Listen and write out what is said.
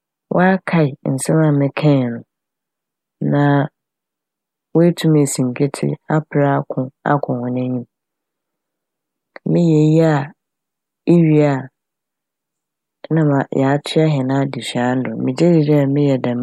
wɔakae nsɛm a mekae no na woetum esi nketse aper ako akɔ hɔn enyim. Meyɛ iyi a iwie a na mato- yɛatoa hɛn adzesua no do megye dzi dɛ meyɛ dɛm